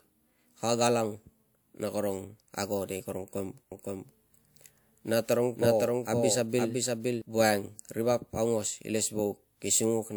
ka galang na karung ago nei karong komuniti na tarung po abis a bil woiang ri vap aungos ilesvauk ki sunguk